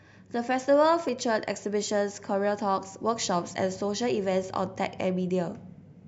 the Festival featured exhibitions career talks workshops and social events on tech and media